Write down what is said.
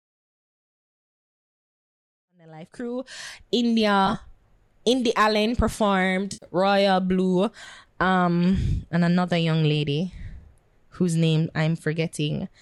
slash fix And you just can look for Sunday Life Crew. India, Indy Allen performed, Royal Blue, um, and another young lady whose name I'm forgetting